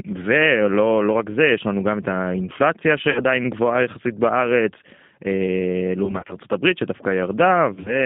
ולא לא רק זה, יש לנו גם את האינפלציה שעדיין גבוהה יחסית בארץ, אה, לעומת ארצות הברית שדווקא ירדה, ומה